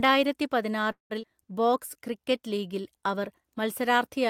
രണ്ടായിരത്തിപതിനാറില്‍ box cricket ലീഗിൽ അവർ മത്സരാർത്ഥിയായി